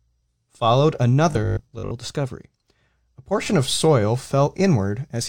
followed another little discovery. A portion of soil fell inward as